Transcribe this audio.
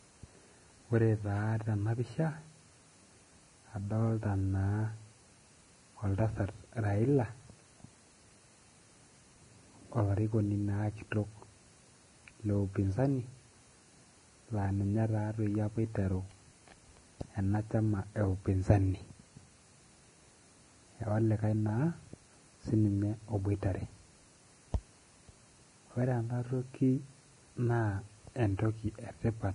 Ore taa tena pisha adolta naa oltasat Raila olarikoni naa kitok le upinzani laa ninye taa toi apa oiteru ena chama e upinzani olikae naa ninye oboitare ore ena toki naa entoki etipat